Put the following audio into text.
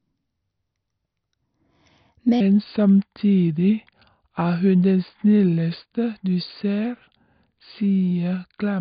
Men samtidig er hun den snilleste du ser, sier Klem.